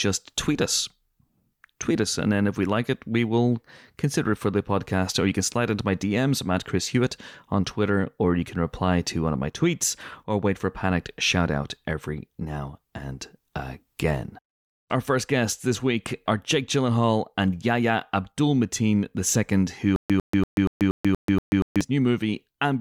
just tweet us. Tweet us, and then if we like it, we will consider it for the podcast. Or you can slide into my DMs. I'm at Chris Hewitt on Twitter, or you can reply to one of my tweets, or wait for a panicked shout out every now and again. Our first guests this week are Jake Gyllenhaal and Yahya Abdul Mateen II, who Bay's new movie